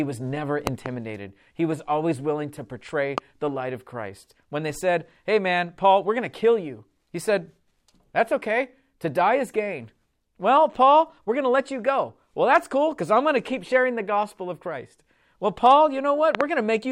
was never intimidated. He was always willing to portray the light of Christ. When they said, Hey man, Paul, we're going to kill you, he said, That's okay. To die is gain. Well, Paul, we're going to let you go. Well, that's cool because I'm going to keep sharing the gospel of Christ. Well, Paul, you know what? We're going to make you